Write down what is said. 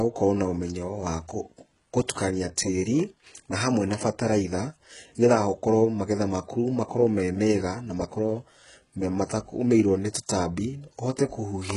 gũkorwo na ũmenyo wa kũtukania tĩri, na hamwe na bataraitha, nĩgetha ũkorwo magetha maku makorwo me mega, na makorwo me matagũmĩirwo nĩ tũtambi, ũhotekũhuhĩra